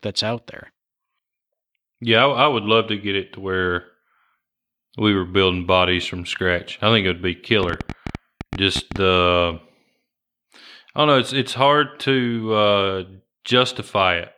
that's out there. Yeah, I, I would love to get it to where we were building bodies from scratch. I think it would be killer. Just the I don't know. It's it's hard to uh, justify it.